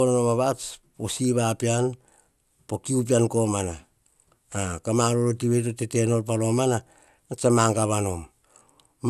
nom a vat po siva peean, po kiu pean koma. 'A' ka ma ar voro tiveni to tete nor pa romana.